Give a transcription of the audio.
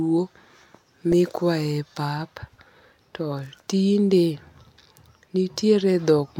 mikwaye pap to tinde nitiere dhok